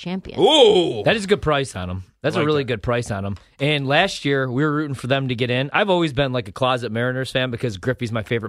champion. Ooh, that is a good price on him. That's like a really that. good price on him. And last year we were rooting for them to get in. I've always been like a closet Mariners fan because Griffey's my favorite